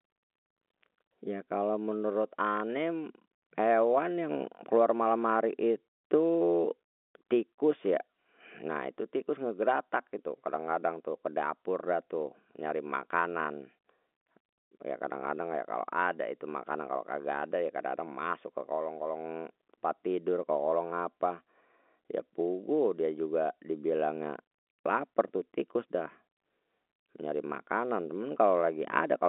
Ya kalau menurut ane hewan yang keluar malam hari itu tikus ya, nah itu tikus ngegratak itu, kadang kadang tuh ke dapurnya dah tuh nyari makanan, ya kadang kadang ya kalau ada itu makanan kalau kagak ada ya kadang ada masuk ke kolong kolong tempat tidur ke kolong apa ya puguh dia juga dibilangnya lapar tuh tikus dah nyari makanan cuman kalau lagi ada